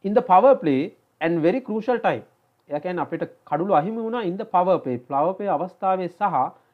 ඉන්ද පවපලේ and very කරුෂල් time යකැන් අපිට කඩුලු අහිම වුණ ඉන්ද පවපේ ප්ලවපේ අවස්ථාවේ සහ